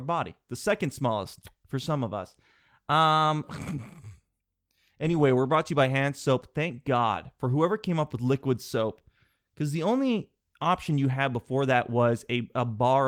body. The second smallest for some of us. Um Anyway, we're brought to you by Hand Soap. Thank God for whoever came up with liquid soap, because the only option you had before that was a, a bar